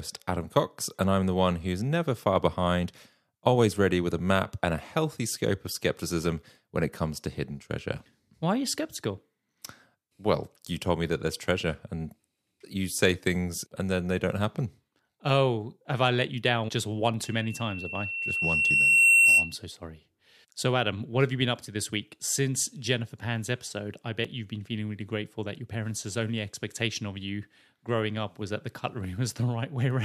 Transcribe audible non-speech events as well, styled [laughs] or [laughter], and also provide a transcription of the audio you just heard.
host, Adam Cox, and I'm the one who's never far behind, always ready with a map and a healthy scope of skepticism when it comes to hidden treasure. Why are you skeptical? Well, you told me that there's treasure, and you say things and then they don't happen. Oh, have I let you down just one too many times? Have I? Just one too many. Oh, I'm so sorry. So, Adam, what have you been up to this week? Since Jennifer Pan's episode, I bet you've been feeling really grateful that your parents' only expectation of you growing up was that the cutlery [laughs] was the right way